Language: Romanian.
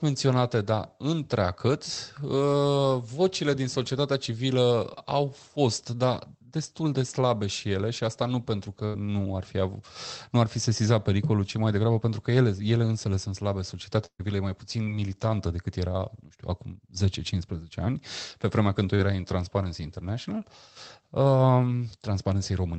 menționate, dar întreacât, uh, vocile din societatea civilă au fost, dar destul de slabe și ele și asta nu pentru că nu ar fi, avut, nu ar fi sesizat pericolul, ci mai degrabă pentru că ele, ele însele sunt slabe. Societatea civilă e mai puțin militantă decât era, nu știu, acum 10-15 ani, pe vremea când tu erai în Transparency International, uh, Transparency România